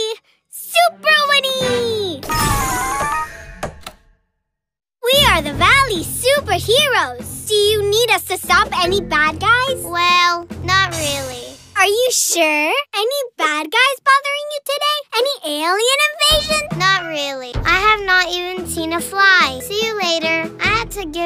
Super heroes. Do you need us to stop any bad guys? Well, not really. Are you sure? Any bad guys bothering you today? Any alien invasion? Not really. I have not even seen a fly. See you later. I had to give